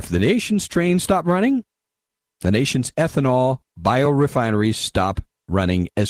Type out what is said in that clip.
if the nation's trains stop running, the nation's ethanol biorefineries stop running as